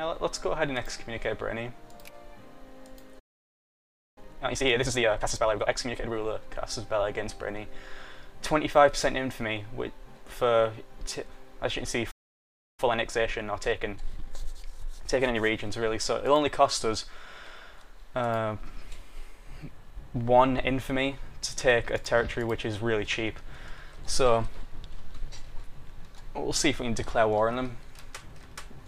let's go ahead and excommunicate Brittany. Uh, you see here, this is the uh, Casus Belli. We've got excommunicated ruler, Casus Belli against Brittany. 25% infamy which for, as you can see, full annexation or taken, taken any regions really. So it will only cost us uh, one infamy to take a territory which is really cheap. So we'll see if we can declare war on them